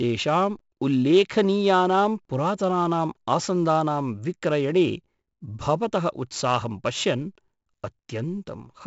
एतेषां उल्लेखनीयानां पुरातनानां आसन्दानां विक्रयणे भवतः उत्साहम् पश्यन् अत्यन्तं